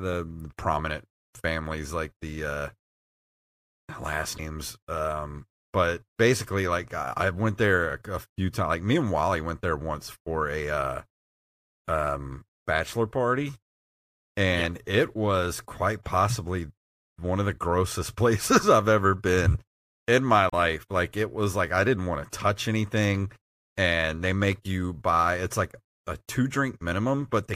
the prominent families like the uh last names um but basically, like I, I went there a, a few times. Like me and Wally went there once for a uh, um, bachelor party, and yeah. it was quite possibly one of the grossest places I've ever been in my life. Like it was like I didn't want to touch anything, and they make you buy. It's like a two drink minimum, but they